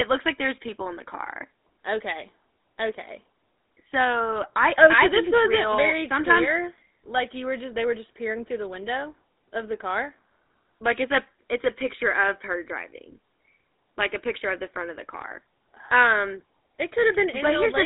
it looks like there's people in the car. Okay. Okay. So I oh, so I this wasn't real. very Sometimes, clear. Like you were just they were just peering through the window of the car. Like it's a it's a picture of her driving, like a picture of the front of the car. Um, it could have been. Any but here's lady,